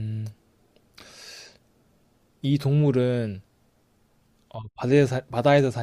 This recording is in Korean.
음, 이 동물은 어, 바다에서, 사- 바다에서